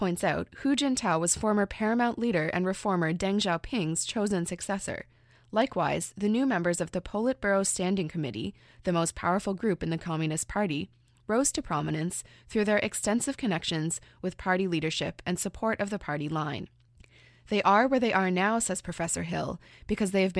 points out, Hu Jintao was former Paramount leader and reformer Deng Xiaoping's chosen successor. Likewise, the new members of the Politburo Standing Committee, the most powerful group in the Communist Party, rose to prominence through their extensive connections with party leadership and support of the party line. They are where they are now, says Professor Hill, because they have